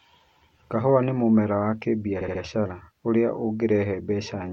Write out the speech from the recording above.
Kahua nĩ mũmera wa kĩbiashara ũrĩa ũngĩrehe mbeca